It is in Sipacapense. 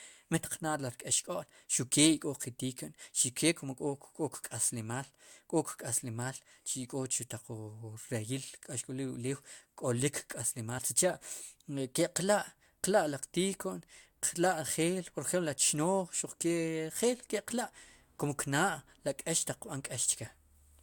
mitiq naa ri rk'exk'ool xukee ik'o ke tika' xuke kum k'o kk'aslimaal, k'ok k'aslimaal wi ok'o chu wu taq rreyil wu ulew k'olik kk'aslimaal sicha' ke'qla'riq tika' qla'njeel ri chnooj njeel ke'q la' kum knaa'ri k'ex taq qb'an k'eex chke.